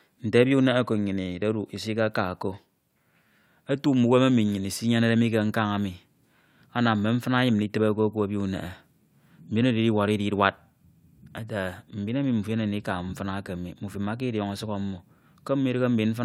Nte ebi uneghe eke nnyin Isik aka ko, otu mme uwem emi nnyin Isinyenye mi ke nkañem anam mme mfina eyem ndifibe ko ke ebi uneghe, mbin oro Idiwọrọ Idi Ididuad, mbin emi mmufo Iyemede ndika mfina emi mi, mufo Imika Idiọñọ mfina mme ke mmo Idighe mbin mfina.